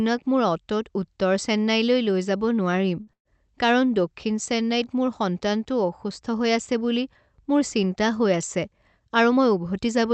মোৰ অ'টোত উত্তৰ চেন্নাইলৈ লৈ যাব নোৱাৰিম কাৰণ দক্ষিণ চেন্নাইত মোৰ সন্তানটো অসুস্থ হৈ আছে বুলি মোৰ চিন্তা হৈ আছে আৰু মই উভতি